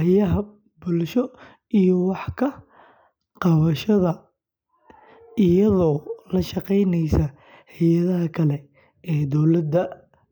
baahiyaha bulsho iyo wax ka qabashadooda iyadoo la kaashaneysa hay’adaha kale ee dawladda.